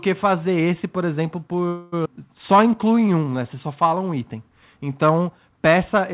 que fazer esse, por exemplo, por só inclui um, né? Você só fala um item. Então, peça,